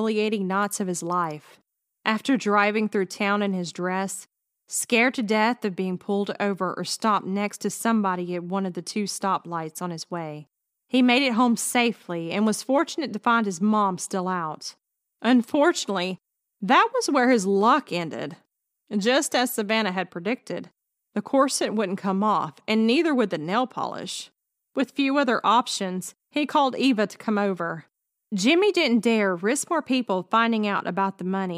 humiliating knots of his life. After driving through town in his dress, Scared to death of being pulled over or stopped next to somebody at one of the two stoplights on his way, he made it home safely and was fortunate to find his mom still out. Unfortunately, that was where his luck ended. Just as Savannah had predicted, the corset wouldn't come off, and neither would the nail polish. With few other options, he called Eva to come over. Jimmy didn't dare risk more people finding out about the money